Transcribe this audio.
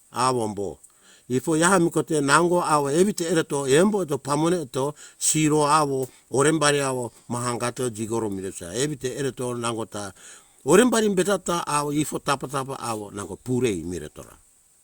Awo ombo ifoi ehamu kote nango awo evite ereto embo eto pamone to siro awo orembari awo mahangato jigoro mire uja evite ereto nangota orembari betata awo ifo tapa - tapa awo nango pure imere tora